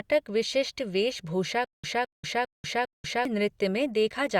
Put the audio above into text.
नाटक विशिष्ट वेशभूषा नृत्य में देखा